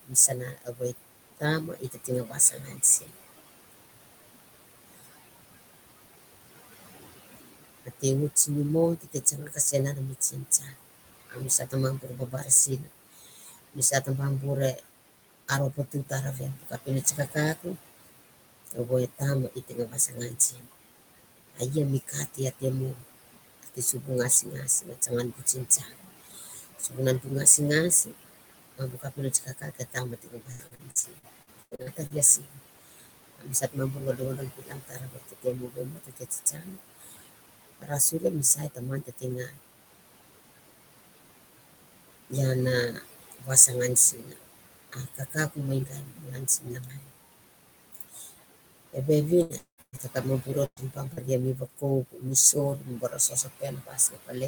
Misana evoi e tam i tek nga vasengan sen. A te oit simi mo tete tsanga an mi tsentsang a misa ta mabur babar sin, misa ta ba bur babar sin. misa ta ba bur e aro putu tarave, bu kapinots kakauk evoi e tam e teng vasangan sen. A ia mi ka di ate mu, ate suvu ngasingas na tsanga an bu tsingtsang, sivunan bu ngasingas ma bu kapinots kakauk e tam a a te nga vasangan sin, a te nga taria sin, ma misa ma bur vodovodon pilan tarave, tete mo be mo. tete tsatsang varasori misa e taman tete nga ian na vasangan sen. A kakuk me gai malan sim langai. e vevin e ta kap ba bur oit sim bambaria mi vakou, mi soir mi boros sosopen, was nge pelet